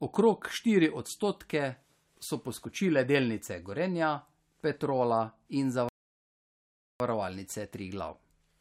Okrog štiri odstotke so poskočile delnice Gorenja, Petrola in Zavarovalnice Triglav.